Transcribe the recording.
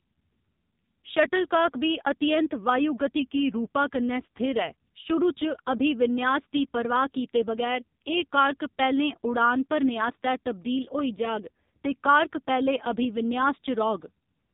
Shuttlecock बी अतिऐंत वायुगतिकी रूपा कन्नै स्थिर ऐ शुरू च अभिविन्यास दी परवाह्‌‌ कीते बगैर, एह्‌‌ कार्क पैह्‌लें उड़ान भरने आस्तै तब्दील होई जाह्‌ग ते कार्क पैह्‌‌ले अभिविन्यास च रौह्‌‌‌ग।